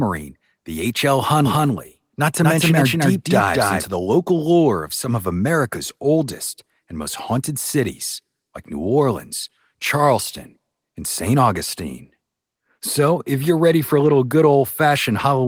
the H.L. Hunley, not to mention our deep dives into the local lore of some of America's oldest and most haunted cities, like New Orleans, Charleston, and St. Augustine. So, if you're ready for a little good old fashioned Halloween